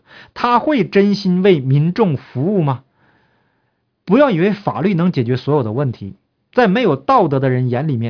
他会真心为民众服务吗？不要以为法律能解决所有的问题，在没有道德的人眼里面，